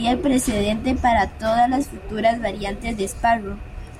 el precedente para todas las futuras variantes de Sparrow.